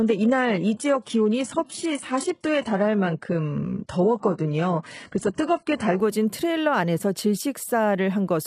그런데 이날 이 지역 기온이 섭씨 40도에 달할 만큼 더웠거든요. 그래서 뜨겁게 달궈진 트레일러 안에서 질식사를 한 것으로